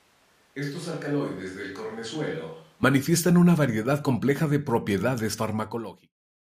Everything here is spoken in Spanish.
Estos alcaloides del cornezuelo manifiestan una variedad compleja de propiedades farmacológicas.